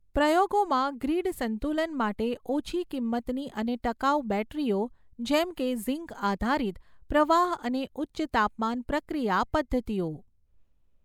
પ્રયોગોમાં ગ્રિડ સંતુલન માટે ઓછી કિંમતની અને ટકાઉ બૅટરીઓ જેમ કે ઝિંક આધારિત, પ્રવાહ અને ઉચ્ચ તાપમાન પ્રક્રિયા પદ્ધતિઓ